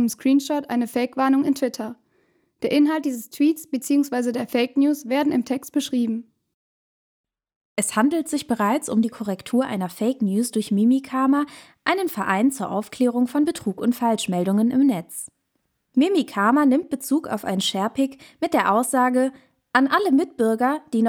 Screenshot eine Fake-Warnung in Twitter. Der Inhalt dieses Tweets bzw. der Fake News werden im Text beschrieben. Es handelt sich bereits um die Korrektur einer Fake News durch Mimikama, einen Verein zur Aufklärung von Betrug und Falschmeldungen im Netz. Mimikama nimmt Bezug auf ein Sharepick mit der Aussage an alle Mitbürger, die